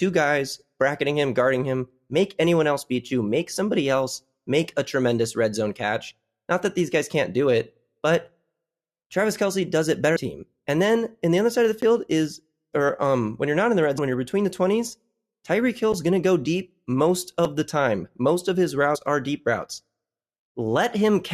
two guys bracketing him, guarding him, make anyone else beat you, make somebody else make a tremendous red zone catch. Not that these guys can't do it, but Travis Kelce does it better team. And then in the other side of the field is, or um, when you're not in the red when you're between the 20s, Tyreek Hill's going to go deep most of the time. Most of his routes are deep routes. Let him